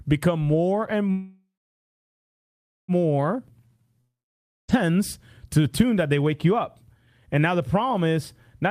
become more and more intense to the tune that they wake you up. And now the problem is not